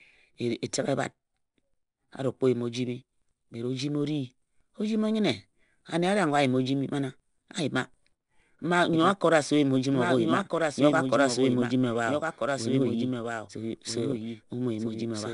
etek e bhat a ro kpo yim ojimi bot ojimi o ri, ojimi o nyine. Ane a ri ango a yima ojimi mana, a yima nnyo a kora se o yima ojimi obha o yima, nyo e ka kot wa se o yima ojimi o bha o we na oyi. We na o yo se o mo yiml. Ojimi obha.